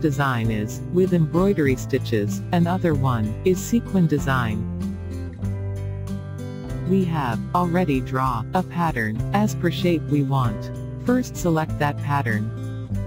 design is, with embroidery stitches, another one, is sequin design. We have, already draw, a pattern, as per shape we want. First select that pattern,